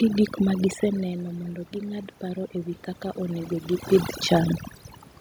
gi gik ma giseneno mondo ging'ad paro e wi kaka onego gipidh cham.